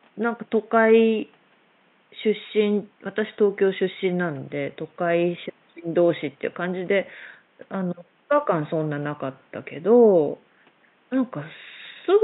なんか都会出身、私東京出身なんで、都会出身同士っていう感じで、あの、違和感そんななかったけど、なんかす